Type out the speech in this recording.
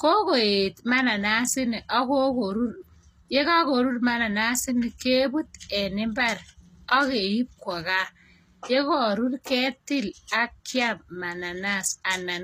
Kogoet mananas ini ak kogorur. Ye kagorur mananas ini keput en imbar ak keip kwo gaa. Ye karur ketil ak kiam mananas anan